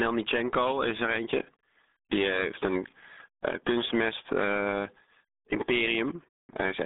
Melnichenko is er eentje. Die eh, heeft een uh, kunstmest eh, imperium. Hij is een